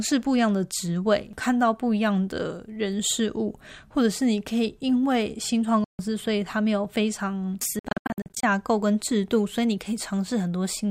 试不一样的职位，看到不一样的人事物，或者是你可以因为新创司，所以它没有非常死板板的架构跟制度，所以你可以尝试很多新